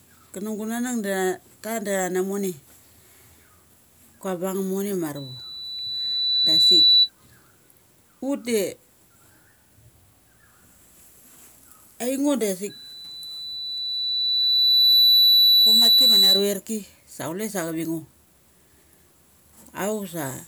kana gunanek da ta da tha na mone gua bungum mone ma maramabu. Dasik ut de ai ngo da sik gua mat ki ma namverki sa chule sa chavu ngo. Auk sa